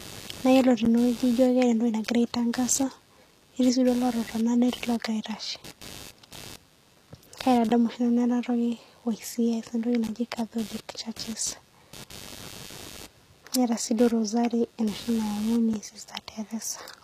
Naa Yiolo tene wueji naa ejio keeta entoki nagira aitangasa, etii sii aatoni netii iloogira aitashe. Kaitadamu oshi Nanu ena toki Catholic service, keeta sii duo dosari enoshi naomoni e sista Teresa.